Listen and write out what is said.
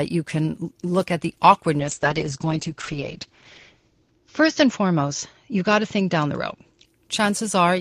that you can look at the awkwardness that is going to create. First and foremost, you got to think down the road. Chances are